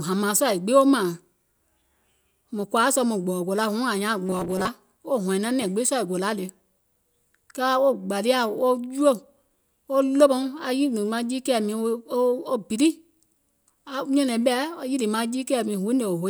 hȧmȧŋ sùȧ gbiŋ wo mȧȧŋ, mùŋ kɔ̀ȧa sɔɔ̀ maŋ gbɔ̀ɔ̀ gòla, huŋ ȧŋ nyaaŋ gbɔ̀ɔ̀ gòla, wo hɔ̀ɛ̀ŋ nanɛ̀ŋ gbiŋ gòla le, kɛɛ wo gbȧliȧ, wo juò, wo ɗòwouŋ aŋ yìlì maŋ jiikɛ̀ɛ miiŋ wo bili, huii ngèè wò hoye